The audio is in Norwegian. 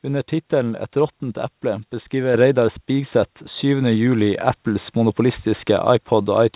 Under tittelen "Et råttent eple" beskriver Reidar Spigseth 7. juli Apples monopolistiske iPod- og